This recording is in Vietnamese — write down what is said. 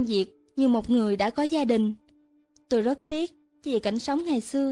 việc như một người đã có gia đình. Tôi rất tiếc vì cảnh sống ngày xưa,